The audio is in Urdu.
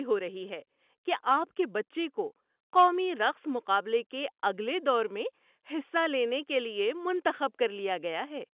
ہو رہی ہے کہ آپ کے بچے کو قومی رقص مقابلے کے اگلے دور میں حصہ لینے کے لیے منتخب کر لیا گیا ہے۔